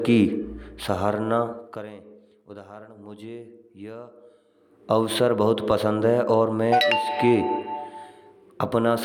की सराहना करें उदाहरण मुझे यह अवसर बहुत पसंद है और मैं इसके अपना